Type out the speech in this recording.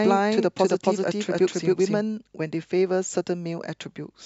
blind to the positive attributes in women when they favour certain male attributes